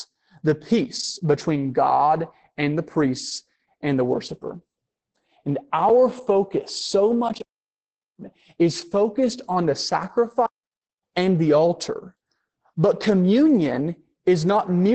the peace between God and the priests and the worshiper. And our focus so much is focused on the sacrifice and the altar. But communion is not